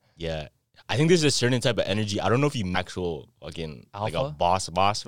yeah I think there's a certain type of energy. I don't know if you met actual fucking Alpha? like a boss boss